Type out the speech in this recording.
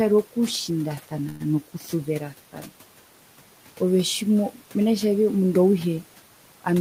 tjarwe okutjindasana nokusuverasana ove tjimoo mena tjavi omundu auhe ami